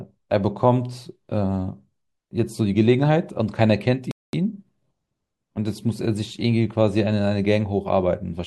er bekommt äh, jetzt so die Gelegenheit und keiner kennt ihn. Und jetzt muss er sich irgendwie quasi in eine eine Gang hocharbeiten.